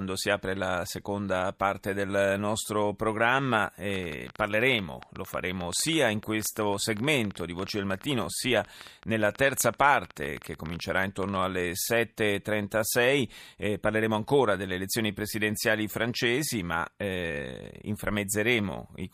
si apre la seconda parte del nostro programma e parleremo, lo faremo sia in questo segmento di Voci del Mattino sia nella terza parte che comincerà intorno alle 7.36 eh, parleremo ancora delle elezioni presidenziali francesi ma eh, inframezzeremo i